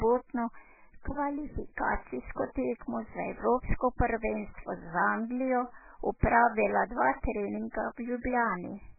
sobotno kvalifikacijsko tekmo za evropsko prvenstvo z Anglijo opravila dva treninga v Ljubljani.